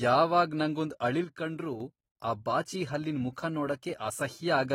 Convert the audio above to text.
ಯಾವಾಗ್ ನಂಗೊಂದ್ ಅಳಿಲ್ ಕಂಡ್ರೂ ಆ ಬಾಚಿಹಲ್ಲಿನ್ ಮುಖ ನೋಡಕ್ಕೇ ಅಸಹ್ಯ